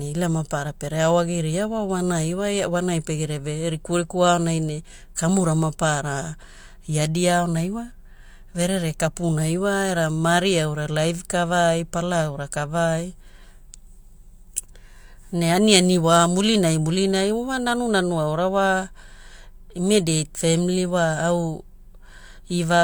ne ila maparara pere ao agiria wa wonai. Wonai pegereve rikuriku aoani ne kamura maparara iadi aunai wa, verere kapunai wa. Era mari aura laif kavaai pala aura kavaai ne aniani wa mulinai mulina wa, naunau aura wa imidiait femili wa au